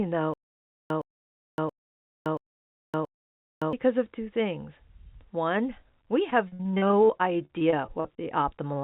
though, because of two things. One, we have no idea what the optimal